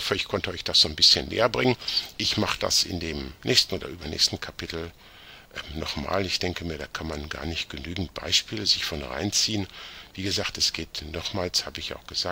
hoffe, ich konnte euch das so ein bisschen näher bringen. Ich mache das in dem nächsten oder übernächsten Kapitel nochmal, ich denke mir, da kann man gar nicht genügend Beispiele sich von reinziehen. Wie gesagt, es geht nochmals, habe ich auch gesagt,